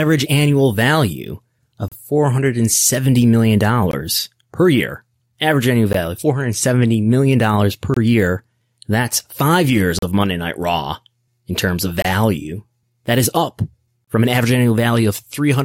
average annual value of $470 million per year average annual value, $470 million per year. That's five years of Monday Night Raw in terms of value. That is up from an average annual value of